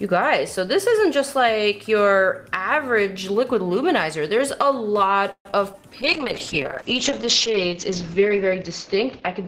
You guys, so this isn't just like your average liquid luminizer. There's a lot of pigment here. Each of the shades is very, very distinct. I can